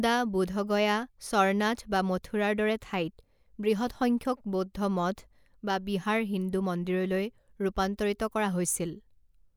বোধগয়া সৰনাথ বা মথুৰাৰ দৰে ঠাইত বৃহৎ সংখ্যক বৌদ্ধ মঠ বা বিহাৰ হিন্দু মন্দিৰলৈ ৰূপান্তৰিত কৰা হৈছিল।